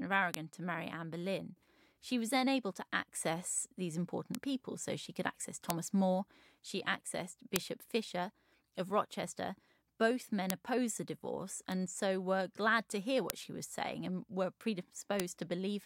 of Aragon to marry Anne Boleyn. She was then able to access these important people. So she could access Thomas More, she accessed Bishop Fisher of Rochester. Both men opposed the divorce and so were glad to hear what she was saying and were predisposed to believe